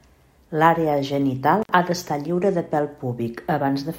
L'àrea genital ha d'estar lliure de pèl púbic abans